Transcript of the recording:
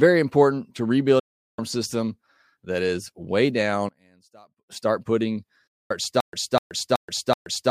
very important to rebuilding system that is way down and stop start putting start